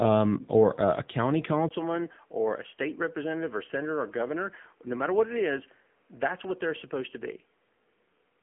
um, or a county councilman or a state representative or senator or governor, no matter what it is, that's what they're supposed to be.